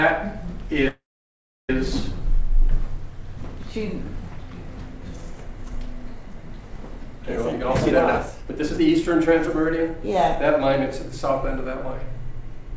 That is. She. I don't know if you can all see that, that, but this is the eastern transit meridian. Yeah. That it's at the south end of that line.